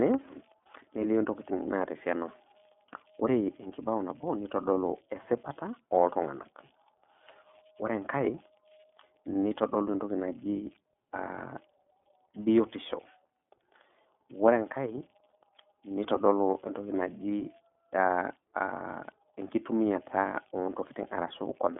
nelio ntokitin naata esiana, ore nabo na kitodolu esipata oltunganak ,ore enkae nitodolu entoki naji biotisho, ore enkae nitodolu entoki naji enkitumiata ontokitin ashu